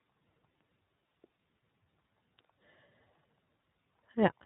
Ja.